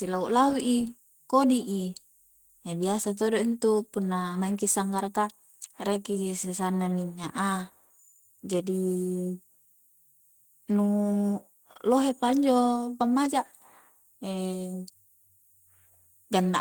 lau'-lau'i kodi i biasa todo intu punna maing ki sanggara ka rie ki ji sisanna minnya a jadi nu lohe pa injo pammaja ganna